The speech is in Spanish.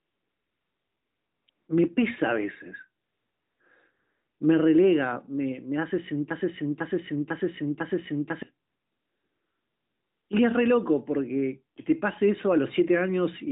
me pesa a veces me relega, me, me hace sentir Y es re loco porque que te pase eso a los siete años y